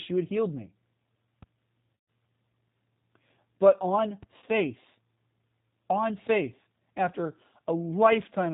you had healed me. But on faith, on faith, after a lifetime